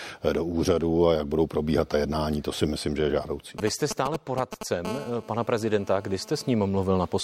do úřadu a jak budou probíhat ta jednání. To si myslím, že je žádoucí. Vy jste stále poradcem pana prezidenta. Kdy jste s ním mluvil